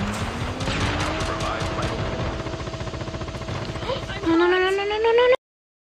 No, no, no, no, no, no, no, no,